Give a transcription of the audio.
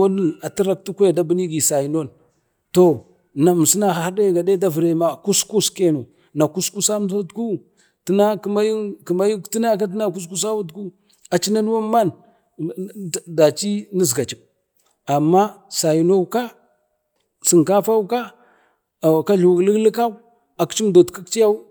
sainon toh har de gaɗe dauire ma kus kus keno na tuna aci kusku samso aci nanuwan ayu nizgacim amma saino ka sinkafau ka, kajluwuk liklikau ka akcim do akcimun